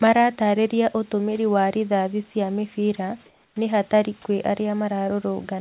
Maratarĩria utũmĩri wa rithathi cia mĩbira nĩ hatari kwa arĩa mararũrũngana